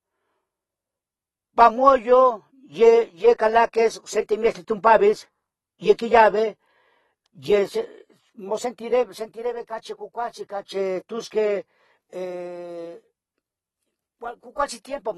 Pa mayu yeh calaquis ocse timestle tonpavitz ya quiyovi yeh mosentireve ocachi cualtzin, tosqueh cuacualtzin tiempo